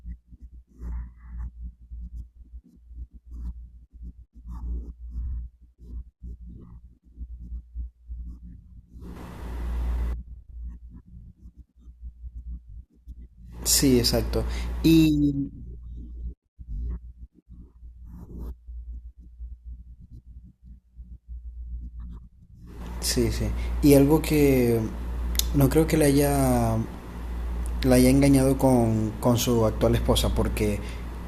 Sí, exacto. Y sí, sí. Y algo que no creo que le haya, la haya engañado con, con su actual esposa, porque